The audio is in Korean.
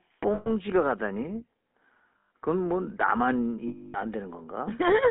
뽕집에 가다니? 그건 뭐 나만 안 되는 건가?